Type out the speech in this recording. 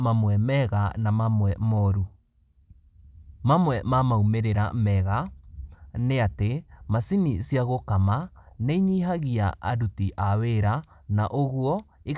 mamwe mega na mamwe moru. Mamwe ma maumĩrĩra mega nĩ atĩ, macini cia gũkama nĩ inyihagia aruti a wĩra, na ũguo